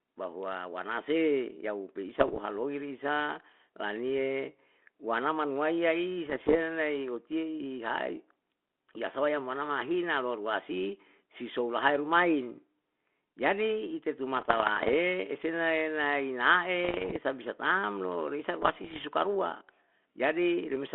bahwa anase yau peisa uhaloi risa, laniye wanaman waiya isa si nanai otiye si hai, isawa wayam mahina lu ruasi si soulahae rumain. Jadi itr tumata la'e esenae nae nae na'e sabisa tam lo, risa ruasi suka rua, jadi